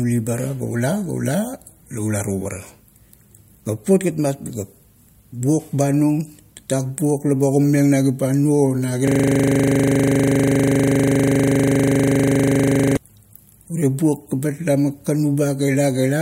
ulibara, ga ula, ga ula, ga ular uvara. Papot gat ma pagap, buok ba nung, tatak buok laba ogima meng na kiban nuo, o na kilan urie buok ga bat ila man kakanu ba, ga ila, ga ila,